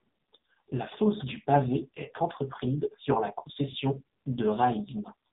La fosse du Pavé est entreprise sur la concession de Raismes.